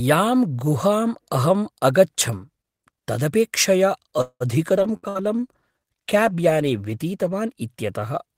यां गुहाम् अहम् अगच्छं तदपेक्षया अधिकतरं कालं क्याब्याने व्यतीतवान् इत्यतः